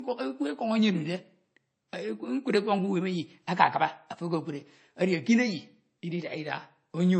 ikod ekuọn̄ onyon̄ide. Ikud ejuọn̄ ke uwemeyi akakiba ofo ekekud e, edi ekineyi ididaha tids onyoni